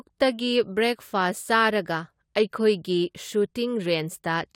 ꯑꯌꯨꯛꯇꯒꯤ ꯕ꯭ꯔꯦꯛꯐꯁ ꯆꯥꯔꯒ ꯑꯩꯈꯣꯏꯒꯤ ꯁꯨꯇꯤꯡ ꯔꯦꯟꯁꯇ